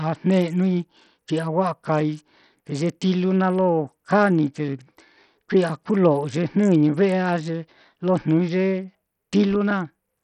jne'nui, kui'ya wa'a kāāi te ye tilu naá lo kāā nii te kui'ya kulo'o ye jniñi ve'e á lo jni ye tilu naá.